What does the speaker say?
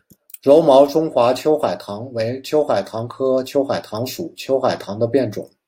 柔毛中华秋海棠为秋海棠科秋海棠属秋海棠的变种。